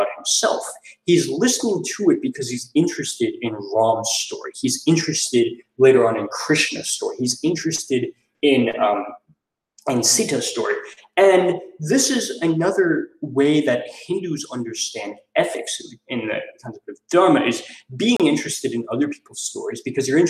himself. He's listening to it because he's interested in Ram's story. He's interested later on in Krishna's story. He's interested in um, in Sita's story. And this is another way that Hindus understand ethics in the concept of dharma is being interested in other people's stories because you're